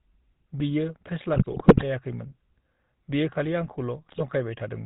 बियो फेस्लाखौ खोन्थायाखैमोन, बियो खालि आंखौल' जंखायबाय थादोंमोन।